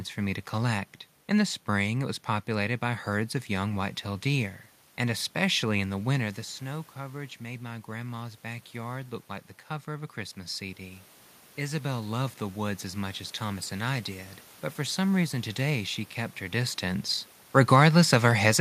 for me to collect. In the spring, it was populated by herds of young whitetail deer, and especially in the winter, the snow coverage made my grandma's backyard look like the cover of a Christmas CD. Isabel loved the woods as much as Thomas and I did, but for some reason today she kept her distance. Regardless of our